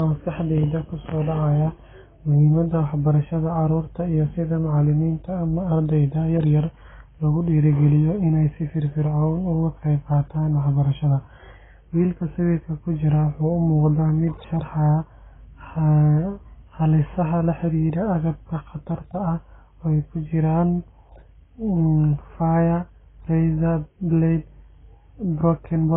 maskaxdayda ku soo dhacaya muhiimadda waxbarashada carruurta iyo sida macallimiinta ama ardayda yaryar loogu dhiirrigeliyo inay si firfircoon uga qayb qaataan waxbarashada. Wiilka sawirka ku jira wuxuu u muuqdaa mid sharxaya halisaha la xiriira agabka khatarta ah oo ay ku jiraan fire, razor blade, broken